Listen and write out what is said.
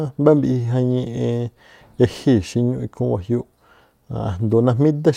mbá mbiꞌji jañiiꞌ ejíi̱ xíñúꞌ ikhúún wajiúúꞌ a̱ndo̱o najmídá